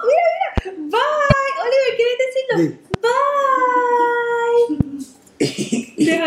mira, mira. Bye. Oliver, ¿quieres decirlo? Bye. déjalo,